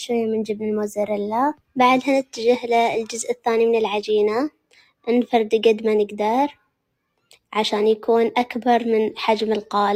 شوية من جبن الموزاريلا بعدها نتجه للجزء الثاني من العجينة نفرد قد ما نقدر عشان يكون أكبر من حجم القالب